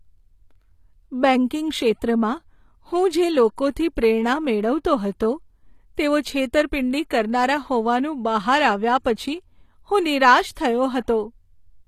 Banking ક્ષેત્રમાં હું જે લોકોથી પ્રેરણા મેળવતો હતો તેઓ છેતરપિંડી કરનારા હોવાનું બહાર આવ્યા પછી હું નિરાશ થયો હતો.